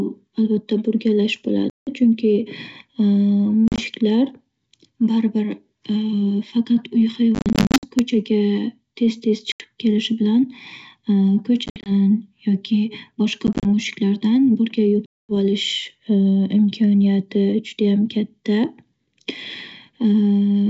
albatta burgalash bo'ladi. Chunki mushuklar barbir faqat uy hayvoni emas, ko'chaga tez-tez chiqib kelishi bilan ko'chadan yoki boshqa bir mushuklardan burga yuqtirib olish imkoniyati judayam katta.